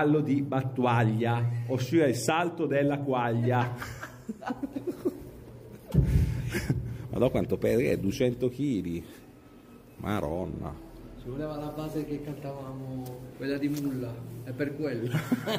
di battaglia, ossia il salto della quaglia. Guarda quanto pesa, 200 eh, kg. Maronna. Ci voleva la base che cantavamo, quella di Mulla, è per quello.